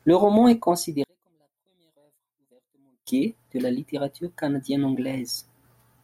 Le roman est considéré comme la première œuvre ouvertement gay de la littérature canadienne-anglaise.